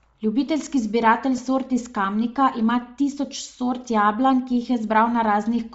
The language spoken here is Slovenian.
Ljubiteljski zbiratelj sort iz Kamnika ima tisoč sort jablan, ki jih je zbral na raznih